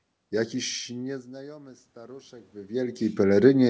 Jakiś nieznajomy staruszek w wielkiej pelerynie